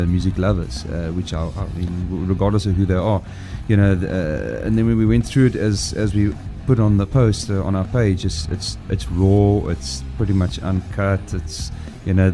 music lovers, uh, which I, I, mean, regardless of who they are, you know. Uh, and then when we went through it as as we put on the post uh, on our page, it's it's it's raw. It's pretty much uncut. It's you know